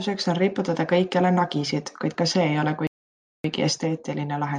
on riputada kõikjale nagisid, kuid ka see ei ole kuigi esteetiline